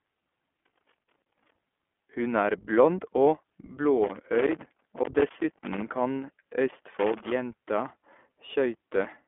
Hun er blond og blåøyd, og dessuten kan Østfold-jenta skøyte.